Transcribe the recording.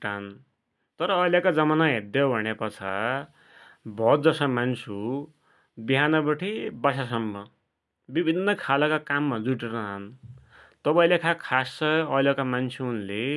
बाट्टान, तर ऐलका जमाना हेद्द्यौ भुण्यापाछा भौतजसा मान्सु बिहान बठे बसासम्म विभिन्न खालका काममा जुटिरनान, तबैलेखा खासै ऐलाका मान्सुनले